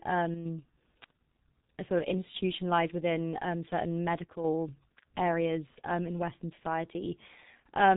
um, sort of institutionalized within um, certain medical areas um, in Western society. Um,